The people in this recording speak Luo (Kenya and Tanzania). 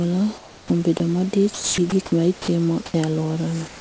kuom bedo modich gi gik ma itimo e alworano.